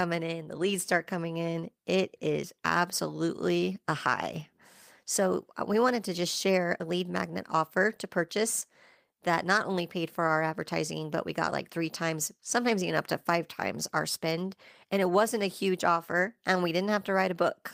coming in, the leads start coming in, it is absolutely a high. So uh, we wanted to just share a lead magnet offer to purchase that not only paid for our advertising, but we got like three times, sometimes even up to five times our spend. And it wasn't a huge offer, and we didn't have to write a book.